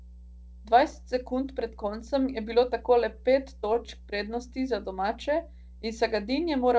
Dvajset sekund pred koncem je bilo tako le pet točk prednosti za domače in Sagadin je moral